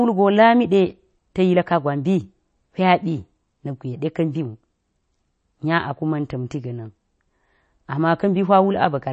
wulga lamide ta̱ yilka gawa mbi hwabi nak gwe ka̱ mbiwu, nya akumin ta̱mti ga̱ne̱n. Ama ka̱mbi hwa wal abiki